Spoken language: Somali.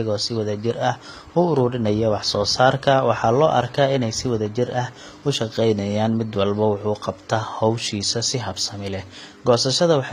iyagoo si wadajir ah u ururinaya wax soo saarka. Waxaa la arkaa inay si wadajir ah u shaqeynayaan, mid walba wuxuu qabtaa hawshiisa si habsami leh. Goosashada waxay